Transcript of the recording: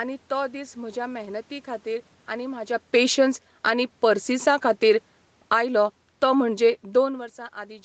आनी तो दीस म्हज्या मेहनती खातीर आनी म्हाज्या पेशंस आनी परसिसां खातीर आयलो तो म्हणजे दोन वर्सां आदीं